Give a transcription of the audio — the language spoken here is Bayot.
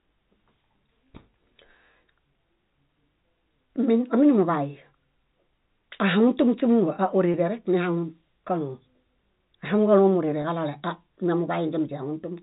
Min ominuḃayi ahaŋunuto muśe múlu múlu aa órere rek nihaŋun káloom. Aihaŋun káloomorereġaɭale aɂ miamuḃainźemi źihaŋunuto muśe